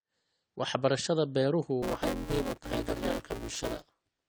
Waxbarashada beeruhu waxay muhiim u tahay daryeelka bulshada.